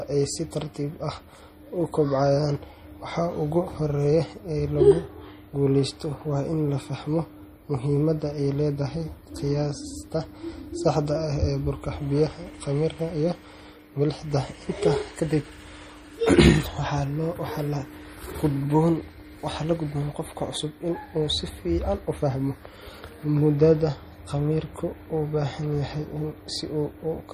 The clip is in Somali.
ay si tartiib ah u kobcayaan. Waxa ugu horreeya ee lagu guuleysto waa in la fahmo muhiimadda ay leedahay qiyaasta saxda ah ee burka, biyaha, khamiirka, iyo milixda. Intaa kadib, waxa la gudboon qofka cusub in uu si fiican u fahmo mudada khamiirku u baahan yahay si uu u